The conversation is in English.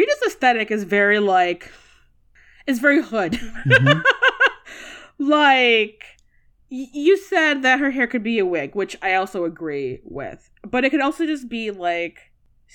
Rita's aesthetic is very like is very hood. Mm-hmm. like y- you said that her hair could be a wig, which I also agree with. But it could also just be like she